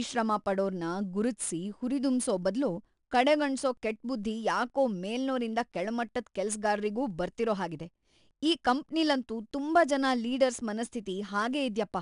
ಪರಿಶ್ರಮ ಪಡೋರ್ನ ಗುರುತ್ಸಿ ಹುರಿದುಂಬ್ಸೋ ಬದ್ಲು ಕಡೆಗಣ್ಸೋ ಕೆಟ್‌ಬುದ್ಧಿ ಯಾಕೋ ಮೇಲ್ನೋರಿಂದ ಕೆಳಮಟ್ಟದ್‌ ಕೆಲ್ಸ್‌ಗಾರ್ರಿಗೂ ಬರ್ತಿರೋ ಹಾಗಿದೆ, ಈ ಕಂಪ್ನಿಲಂತೂ ತುಂಬಾ ಜನ ಲೀಡರ್ಸ್‌ ಮನಸ್ಥಿತಿ ಹಾಗೇ ಇದ್ಯಪ್ಪ.